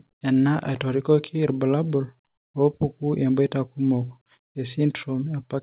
ena atorikoki irbulabul onaapuku emboita kumok oesindirom